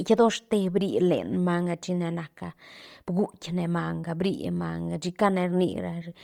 toste bri len manga china nac a bguitk ne manga bri manga chicane rni rashi